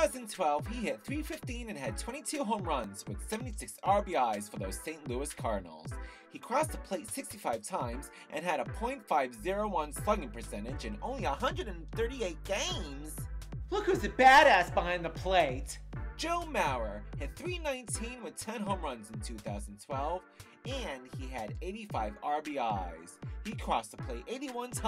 2012, he hit 315 and had 22 home runs with 76 RBIs for those St. Louis Cardinals. He crossed the plate 65 times and had a .501 slugging percentage in only 138 games. Look who's a badass behind the plate. Joe Mauer hit 319 with 10 home runs in 2012, and he had 85 RBIs. He crossed the plate 81